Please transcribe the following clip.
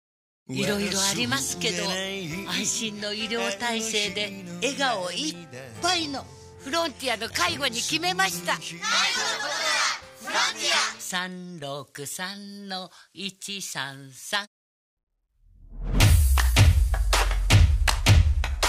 い、いろいろありますけど安心の医療体制で笑顔いっぱいのフロンティアの介護に決めました介護のことだフロンティア三六三の一三三